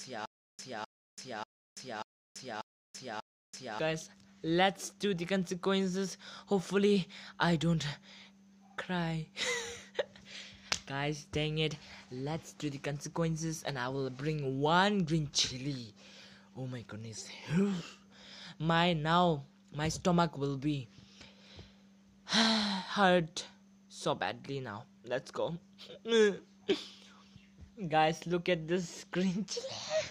guys. Let's do the consequences. Hopefully, I don't cry. guys dang it let's do the consequences and i will bring one green chili oh my goodness my now my stomach will be hurt so badly now let's go guys look at this green chili